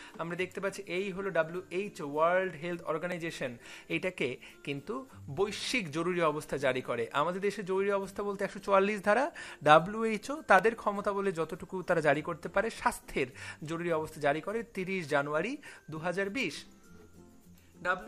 আমরা দেখতে পাচ্ছি এই হলো ডাব্লিউএইচও ওয়ার্ল্ড হেলথ অর্গানাইজেশন এটাকে কিন্তু বৈশ্বিক জরুরি অবস্থা জারি করে আমাদের দেশে জরুরি অবস্থা বলতে একশো চুয়াল্লিশ ধারা ডাব্লিউএইচও তাদের ক্ষমতা বলে যতটুকু তারা জারি করতে পারে স্বাস্থ্যের জরুরি অবস্থা জারি করে তিরিশ জানুয়ারি দু হাজার বিশ